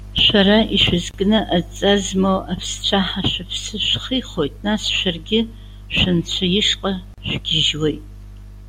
Шәара ишәызкны адҵа змоу аԥсцәаҳа шәыԥсы шәхихуеит, нас шәаргьы шәынцәа ишҟа шәгьыжьуеит.